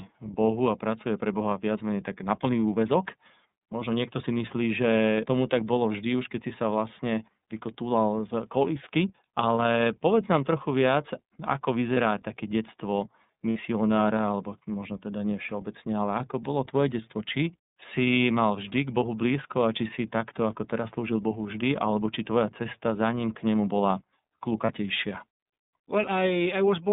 Bohu a pracuje pre Boha viac menej tak na plný úvezok. Možno niekto si myslí, že tomu tak bolo vždy už, keď si sa vlastne vykotúlal z kolisky, ale povedz nám trochu viac, ako vyzerá také detstvo misionára, alebo možno teda nie všeobecne, ale ako bolo tvoje detstvo, či si mal vždy k Bohu blízko a či si takto, ako teraz slúžil Bohu vždy, alebo či tvoja cesta za ním k nemu bola klukatejšia?